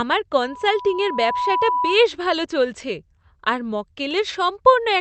আমার কনসাল্টিংয়ের ব্যবসাটা বেশ ভালো চলছে, আর মক্কেলের সম্পূর্ণ